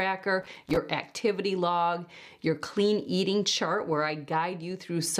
tracker, your activity log, your clean eating chart where I guide you through some